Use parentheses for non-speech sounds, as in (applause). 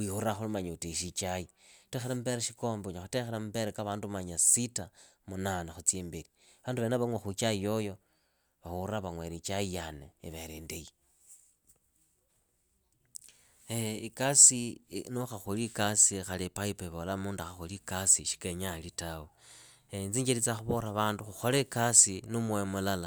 wiihuraa khuli utekhi ichai. Mbele shikombe unyala khutekhela vandu manya sita munane khutsia imbeli. Vandu venavo vang'wakhu ichai yoyo vahuraa vang'were ichai ili indahi. (hesitation) ikasi, nuukhakholi ikasi khali ipaipo ivola mundu naakhakholi ikasi kenyaa ali tawe. Inze njelitsaa khuvola vandu khukhole ikasi na myoyo mulala.